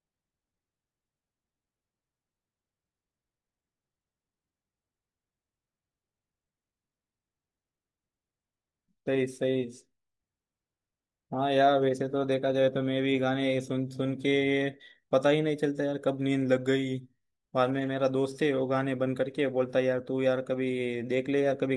सही सही हाँ यार वैसे तो देखा जाए तो मैं भी गाने सुन सुन के पता ही नहीं चलता यार कब नींद लग गई बाद में मेरा दोस्त है वो गाने बंद करके बोलता है, यार तू यार कभी देख ले यार कभी